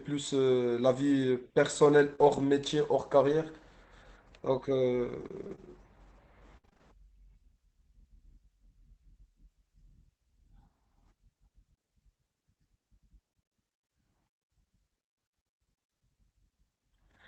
plus euh, la vie personnelle hors métier, hors carrière. Donc euh,